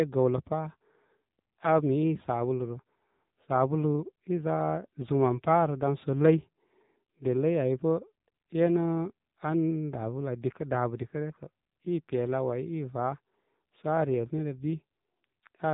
gəwlə pá aa mi sabulu rə sabulu iza zum am pá rə danso ləy de ləy ai bə enə an da vul dikə dabə dikə rə kə i pe law ai iva sə aa re nɨl lə di aa